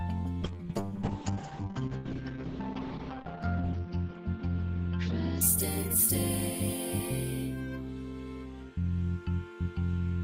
Trusted Stay.